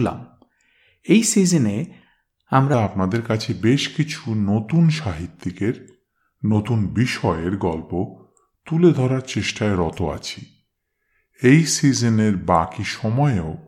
ছুলাম এই সিজনে আমরা আপনাদের কাছে বেশ কিছু নতুন সাহিত্যিকের নতুন বিষয়ের গল্প তুলে ধরার চেষ্টায় রত আছি এই সিজনের বাকি সময়েও